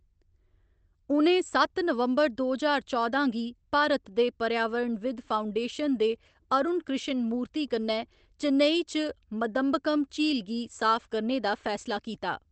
उ'नें सत्त नवंबर दो ज्हार चौदां गी भारत दे पर्यावरणविद् फाउंडेशन दे अरुण कृष्णमूर्ति कन्नै चेन्नई च मदंबक्कम झील गी साफ करने दा फैसला कीता।